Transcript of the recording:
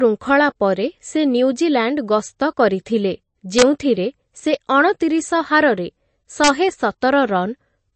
ଶୃଙ୍ଖଳା ପରେ ସେ ନ୍ୟୁଜିଲାଣ୍ଡ ଗସ୍ତ କରିଥିଲେ ଯେଉଁଥିରେ ସେ ଅଣତିରିଶ ହାରରେ ଶହେସତର ରନ୍